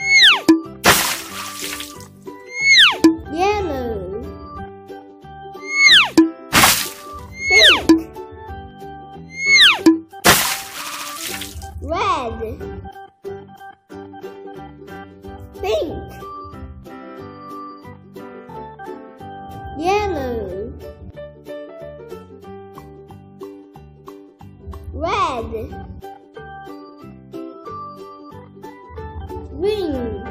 Yellow. Pink. Red. Pink. yellow, red, green.